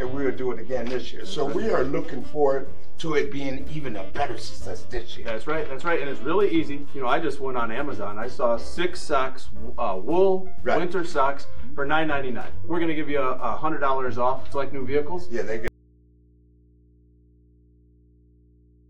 that we would do it again this year. so we are looking forward to it being even a better success this year. That's right, that's right, and it's really easy. You know, I just went on Amazon. I saw six socks, uh, wool, right. winter socks for $9.99. We're gonna give you a $100 off like new vehicles. Yeah, they get